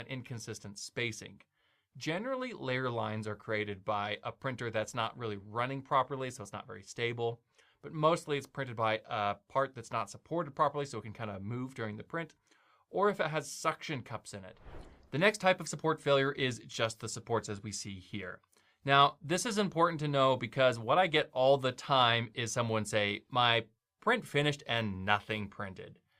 inconsistent spacing. Generally, layer lines are created by a printer that's not really running properly, so it's not very stable. But mostly it's printed by a part that's not supported properly, so it can kind of move during the print, or if it has suction cups in it. The next type of support failure is just the supports as we see here. Now, this is important to know because what I get all the time is someone say, my print finished and nothing printed.